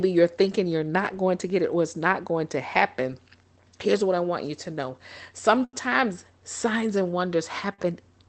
you're thinking you're not going to get it or it's not going to happen. Here's what I want you to know sometimes signs and wonders happen